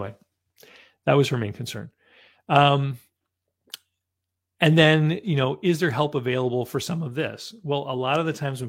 anyway, that was her main concern. Um, and then, you know, is there help available for some of this? Well, a lot of the times when